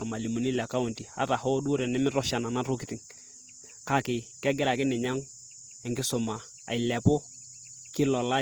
irmalimuni le kaunti ata hoo duo tenimitosha nana tokiting kake kegira akeninye enkisuma ailepu kila olari